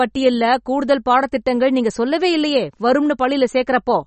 பட்டியல்ல கூடுதல் பாடத்திட்டங்கள் நீங்க சொல்லவே இல்லையே வரும்னு பள்ளில சேர்கரா அப்போ